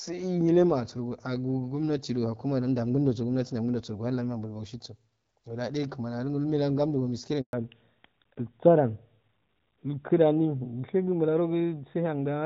sainilema asuro go agu gomnati jo akumajo jabunjoso gumnatijo jalunjoso ohan namema balbogshi so noda a eh kmani aha ju grnoju imuye gamju go miskire gaju ilsada ilkijani llshegi mularogojn saiyan daya